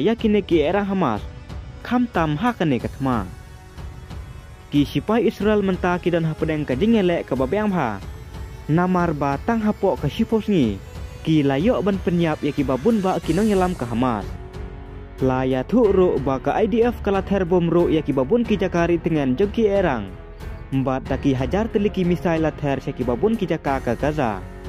ya ki erang Hamas. Kam tam ha ke ke tma. Ki sipai Israel mentaki dan pedeng ke jingelek ke babeam ha. Namar batang hapok ke sipos ngi ki layo ban penyiap, ya ki babun ba kinong ke Hamas. Laya tu ru ka IDF kalat herbom ru ya ki babun ki jakari e dengan jengki erang. Mbak taki hajar teliki misail lather ya ki babun ki jaka ke Gaza.